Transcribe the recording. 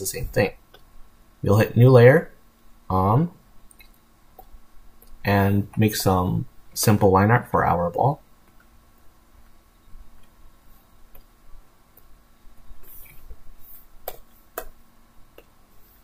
the same thing. You'll hit new layer, um, and make some simple line art for our ball.